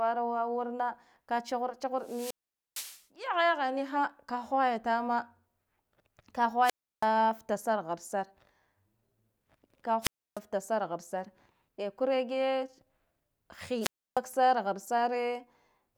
babaro wurna ka chuhur chuhur yahayaye niha ka hwaye tama ka hwaya ftasare harsare ka ftasare da har sare a kurege hiɗa vaksare da har sare